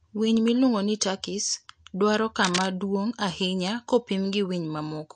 Winy miluongo ni turkeys dwaro kama duong' ahinya kopim gi winy mamoko.